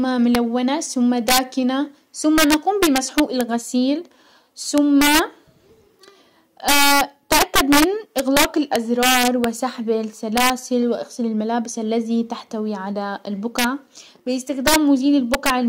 ملونة سم داكنة، سم نقوم بمسحوق الغسيل، سم تأكد من اغلاق الازرار وسحب السلاسل واغسلي الملابس الزي تحتوي على البقع باستخدام مزيل البقع